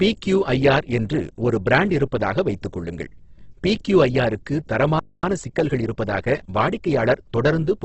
BQIR என்று ஒரு brand இருப்பதாக வைத்துக் கொள்ளுங்கள் பிகியூஐஆர்க்கு தரமான சிக்கல்கள் இருப்பதாக வாடிக்கையாளர் தொடர்ந்து